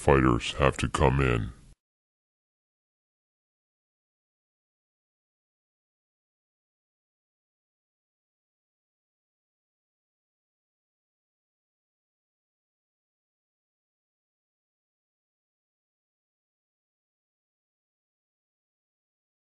have to come in.